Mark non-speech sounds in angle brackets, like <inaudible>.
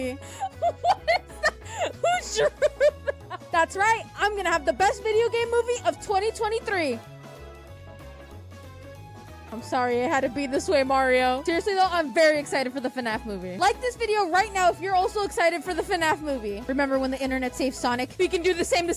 <laughs> what is that? Who drew that? That's right. I'm gonna have the best video game movie of 2023. I'm sorry it had to be this way, Mario. Seriously though, I'm very excited for the FNAF movie. Like this video right now if you're also excited for the FNAF movie. Remember when the internet saved Sonic? We can do the same to